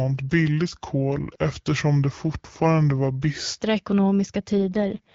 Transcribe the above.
sånt billigt kol eftersom det fortfarande var bistra ekonomiska tider